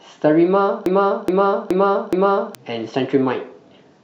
Sterimar and Cetrimide